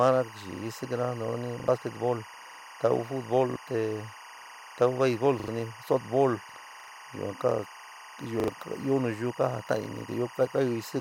mano ntekí ro basquetbol, ro futbol, te tou beisol sant, sokbol, yua ka, io nayuu ja kajatonii, io novio kaísiíkii